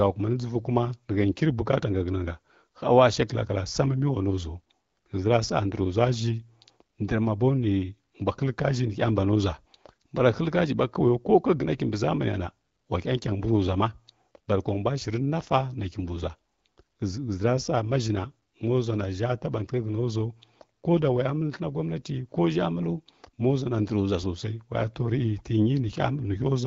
ha huma ni dʒəvoi kulka nə ha dki ry bukata ha nga həna nagha hawa shi ra kalla ha sam mə wa no ʒwao həʒara so ndəri ʒwa ʒhi ntər malo nə mbwa həlləka ʒhi nə hya mbani ʒwa mbwa ra həlləka ʒhi ɓo mo ko ka gəna kimbi ʒamaniya na wa hya nkianyi mbus rə ʒwa ma barka wa mbwa shiri nafa na kimbima həʒəra sa ma ʒhi na ʒha taba thəghə həno ʒwao ko da wa ya məllə thləna gu amənti ko ʒha məlləv məlla thləva gwamnati ko ʒha məlləv mpo ʒwa ndari bwa sosai wa taw ri ig təny r nə hiu